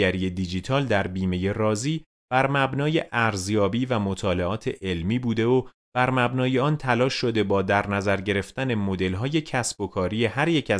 دیجیتال در بیمه رازی بر مبنای ارزیابی و مطالعات علمی بوده و بر مبنای آن تلاش شده با در نظر گرفتن مدل‌های کسب و کاری هر یک